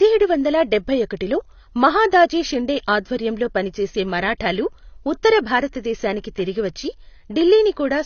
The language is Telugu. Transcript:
పదిహేడు వందల డబ్బై ఒకటిలో మహదాజీ షిండే ఆధ్వర్యంలో పనిచేసే మరాఠాలు ఉత్తర భారతదేశానికి తిరిగి వచ్చి ఢిల్లీని కూడా